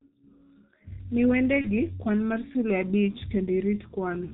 Mi wendegi kwan mar sulwe abich kendo irit kwanno